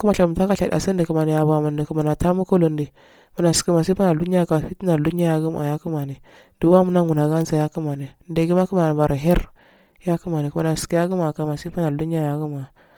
mit shadiya sun kumani yabamudu kamani ya tamukulum di kuman yasko masiffa ro a duniya ga fifuna ro a duniya yasumo'o ya kumani duwan munna guwan ya kumani ndi yaggnui kumani yaban khaio ya kumeni kamani yisiyo agumoi agal masiffa ra adaniyayagumo